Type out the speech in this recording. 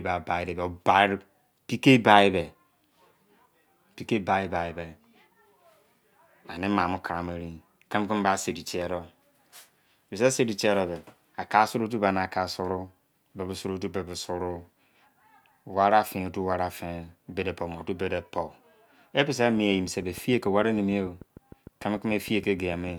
ba bai de bia. Bai, pikei bai be. Pikei bai, bai be, ani maamo karamo erein. Kimi-kimi ba seri tie do. Bisi serio tie do be aka suru-otu bani aka suru. Bibi suru-otu bibi suru. Wari afin-otu wari afin. Bide pouu mo tu bide pou. E bise mien mo eyi mose